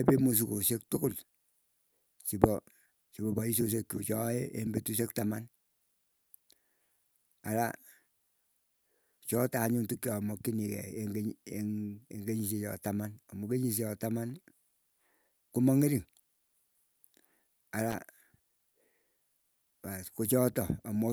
musikosiek tugul chepo chepo poisyosiek chuu chooe eng petusiek taman. Ara choto anyun tukcho makchinikei en eng eng kenyisie choo taman amuu kenyisie choo taman, komang'ering. Ara paas kochoto amu